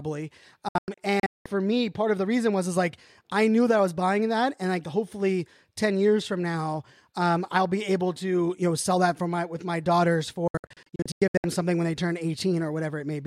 probably. Um, and for me, part of the reason was is like I knew that I was buying that, and like hopefully ten years from now, um, I'll be able to you know sell that for my with my daughters for you know to give them something when they turn eighteen or whatever it may